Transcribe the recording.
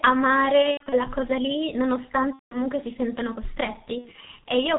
amare quella cosa lì nonostante comunque si sentano costretti. E io